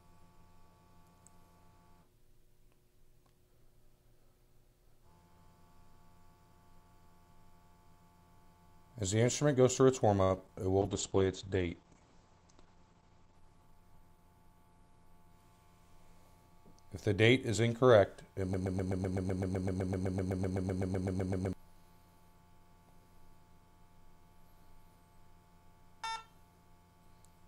As the instrument goes through its warmup, it will display its date. If the date is incorrect, it